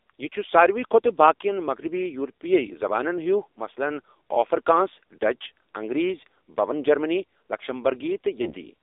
یہِ چھُ سارِوٕے کھۄتہٕ باقیَن مَغرَبی یوٗروپی زبانن ہیُو، مِثلن آفرِکانٛس، ڈَچ، اَنٛگریٖزۍ، بۄن جَرمَن، لَکسَمبَرگی، تہٕ یِدی